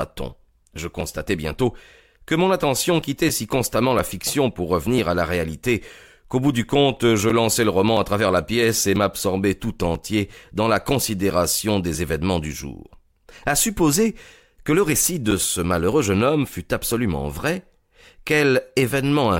tâtons. Je constatai bientôt que mon attention quittait si constamment la fiction pour revenir à la réalité, qu'au bout du compte je lançais le roman à travers la pièce et m'absorbais tout entier dans la considération des événements du jour. À supposer que le récit de ce malheureux jeune homme fût absolument vrai, quel événement